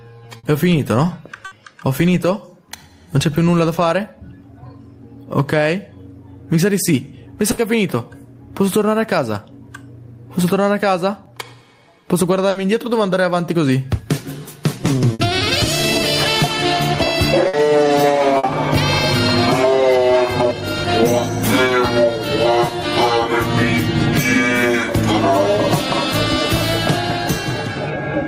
e ho finito, no? Ho finito? Non c'è più nulla da fare? Ok. Mi sa di sì. Mi sa che è finito. Posso tornare a casa? Posso tornare a casa? Posso guardarmi indietro o devo andare avanti così?